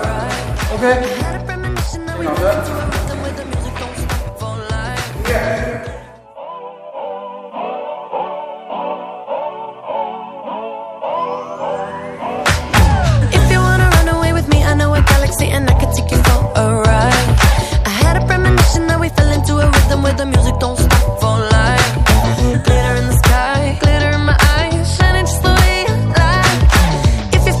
，OK，两位老师。